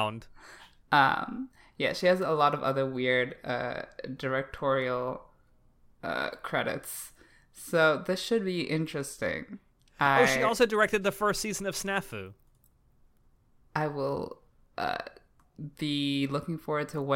Um, yeah, she has a lot of other weird uh, directorial uh, credits. So this should be interesting. I, oh, she also directed the first season of Snafu. I will uh, be looking forward to what